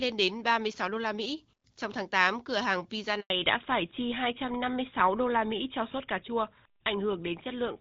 lên đến 36 đô la Mỹ. Trong tháng 8, cửa hàng pizza này đã phải chi 256 đô la Mỹ cho sốt cà chua, ảnh hưởng đến chất lượng